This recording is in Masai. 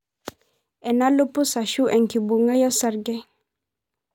Ana lupus ashu enkibungai osarge.